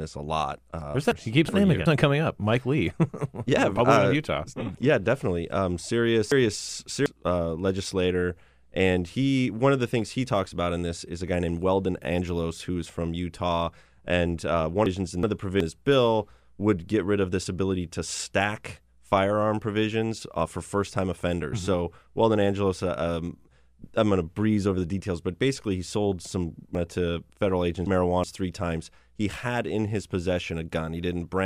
this a lot. Uh, Where's that name years. again? He keeps on coming up, Mike Lee. yeah, Republican uh, of Utah. Yeah, definitely. Um, serious, serious uh, legislator. And he, one of the things he talks about in this is a guy named Weldon Angelos, who is from Utah. And uh, one of the provisions in this bill would get rid of this ability to stack firearm provisions uh, for first time offenders. Mm-hmm. So Weldon Angelos, uh, um, I'm going to breeze over the details, but basically he sold some marijuana to federal agents three times. He had in his possession a gun. He didn't